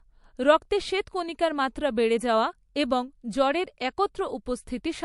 রক্তে শ্বেতকণিকার মাত্রা বেড়ে যাওয়া এবং জ্বরের একত্র উপস্থিতি